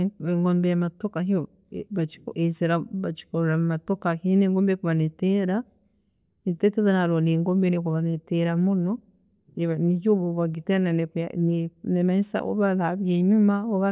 ﻿En- engoombe ya motoka yo eyi- eyiziramu, bagikorra mumotoka, then engombe erikuba ne’eteera, then haroho nengombe endi eteera muno, nikyo obu bagiteera eba nemanyisa oba ari enyuma, oba